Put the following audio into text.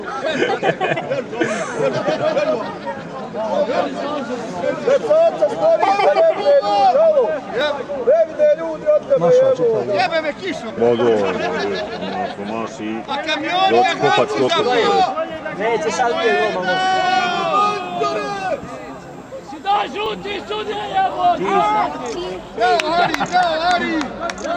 Naša čitava. Jebe kišo. Ma dobro, ako maš i... A kamion je hoci zabio! Neće sad bio gol, ma Da žuti sudje jebo! Da, Ari, da,